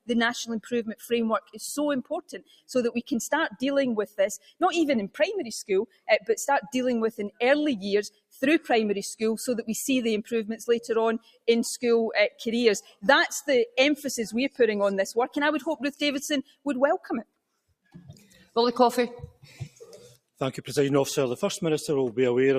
the National Improvement Framework is so important, so that we can start dealing with this, not even in primary school, uh, but start dealing with in early years through primary school, so that we see the improvements later on in school uh, careers. That's the emphasis we're putting on this work, and I would hope Ruth Davidson would welcome it. Willie Coffey. Thank you, President Officer. The First Minister will be aware